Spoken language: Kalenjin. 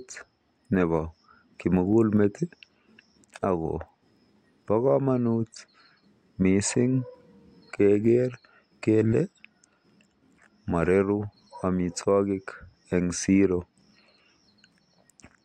nebo kimugul met akobo kamonut mising keker kele maroru amitwagik eng siro.